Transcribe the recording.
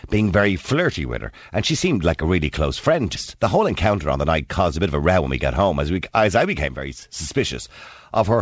being very flirty with her, and she seemed like a really close friend to honest, the whole encounter on the night caused a bit of a row when we got home as, we, as I became very suspicious of her